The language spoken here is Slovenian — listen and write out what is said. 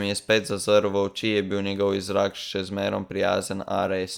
mi je spet zazrl v oči, je bil njegov izraz še zmerom prijazen, a